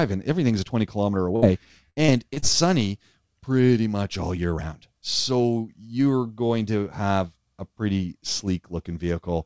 everything's a 20 kilometer away and it's sunny pretty much all year round. So you're going to have a pretty sleek looking vehicle